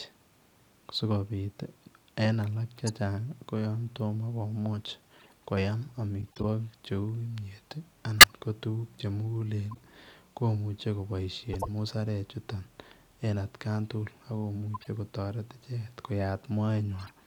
sikobiit ii en alaak che chaang ko yaan tomah komuuch komuuch koyaam amitwagiik che uu kimyeet anan tuguuk che mugulen komuchei kobaisheen musarek chutoon en at Khan tuguul akomuchei kotaret ichegeet koyaat moet nywaany